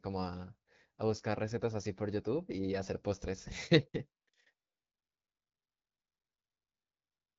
como a, a buscar recetas así por YouTube y hacer postres.